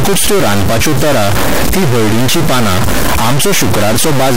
त्यो रांदपाच्यो तरा, तीं हळडीचीं पानां, आमचो शुक्रारचो